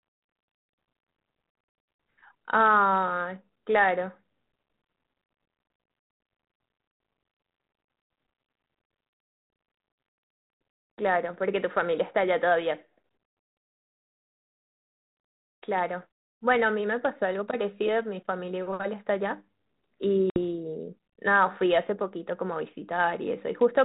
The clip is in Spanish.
Ah, claro, claro, porque tu familia está allá todavía. Claro. Bueno, a mí me pasó algo parecido, mi familia igual está allá. Y nada, fui hace poquito como a visitar y eso. Y justo